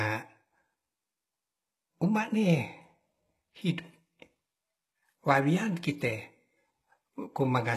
ema nie hudup wawian kite ku mangase